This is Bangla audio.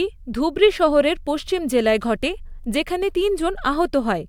ধুবরি শহরের পশ্চিম জেলায় ঘটে, যেখানে তিনজন আহত হয়।